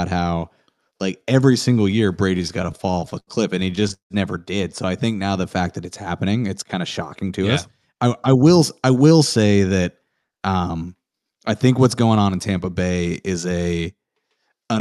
how like every single year Brady's got to fall off a cliff, and he just never did. So I think now the fact that it's happening, it's kind of shocking to yeah. us. I, I will I will say that um, I think what's going on in Tampa Bay is a an